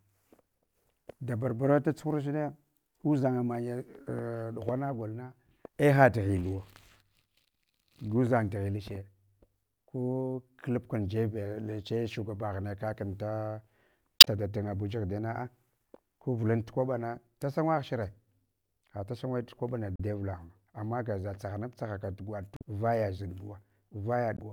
dabar bera tsatshurach na udʒenga manye ɗughana golna ei ha tigh uwo, gu dʒang tughilche ko klab kun jeb neche shugabaghun ne kakun dathada n abuya aghdiyana, a ku vulun tu kuraɓena da sangaghchre, hatasagweɗ kwaɓana daidai avulaghunu ama gaʒa tsaghanab tsaghaka vaya zuɗ bwa vaya ɗughanbuwa,